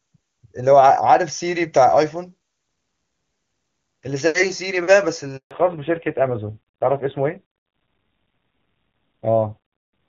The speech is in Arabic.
اللي هو ع- عارف سيري بتاع ايفون اللي زي سيري بقى بس اللي خاص بشركة امازون تعرف اسمه ايه؟ اه